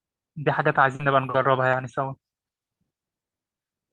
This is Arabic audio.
دي حاجات عايزين نبقى نجربها يعني سوا